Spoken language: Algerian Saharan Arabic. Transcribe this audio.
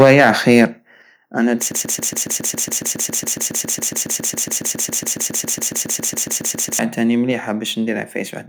سواليع خير انا تساعدني تاني مليحة بش ندبر عفايس